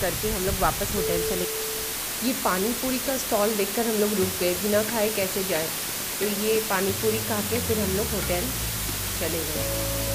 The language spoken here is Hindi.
करके हम लोग वापस होटल चले ये पानी पूरी का स्टॉल देखकर हम लोग रुक गए बिना खाए कैसे जाए तो ये पानी पूरी खा के फिर हम लोग होटल चले गए